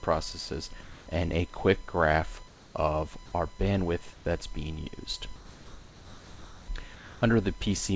processes and a quick graph of our bandwidth that's being used. Under the PC